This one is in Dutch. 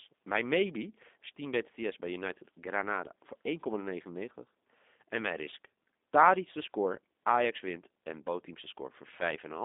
Mijn maybe is 10 BTTS bij United Granada voor 1,99. En mijn risk. Tadic de score, Ajax wint en Boteams de score voor 5,5.